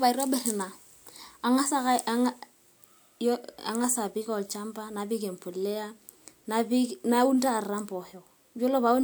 pee atobir ina, ang'as ake apik olchamba napik impolea napik naun taata impoosho, ore